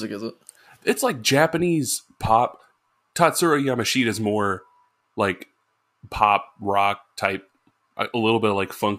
is it? It's like Japanese pop. Tatsuro Yamashita's more like pop rock type a little bit of like